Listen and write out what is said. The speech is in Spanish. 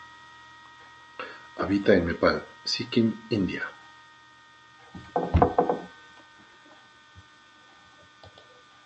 Habita en Nepal, Sikkim, India.